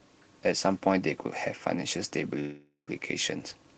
at some point they could have financial stability implications